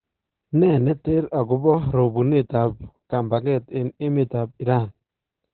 Nee neter akobo roobunet ab kaambakeet en emetab Iran?